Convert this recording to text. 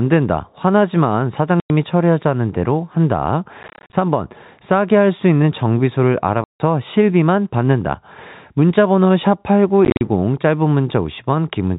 된다. 화나지만 사장님이 처리하자는 대로 한다. 3번, 싸게 할 수 있는 정비소를 알아봐서 실비만 받는다. 문자번호 샵8910, 짧은 문자 50원, 긴 문자